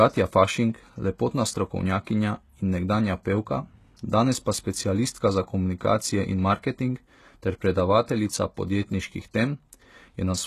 Katja Fašink, lepotna strokovnjakinja in nekdanja pevka, danes pa specialistka za komunikacije in marketing ter predavateljica podjetniških tem, je na